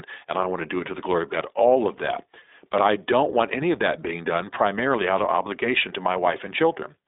and I want to do it to the glory of God. All of that. But I don't want any of that being done primarily out of obligation to my wife and children.